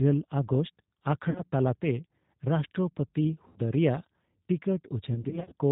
ᱤᱨᱟᱹᱞ ᱟᱜᱚᱥᱴ ᱟᱠᱷᱲᱟᱛᱟᱞᱟᱛᱮ ᱨᱟᱥᱴᱨᱚᱯᱚᱛᱤ ᱦᱩᱫᱟᱹ ᱨᱮᱭᱟᱜ ᱴᱤᱠᱤᱴ ᱩᱪᱷᱟᱹᱱ ᱨᱮᱭᱟᱜ ᱠᱚ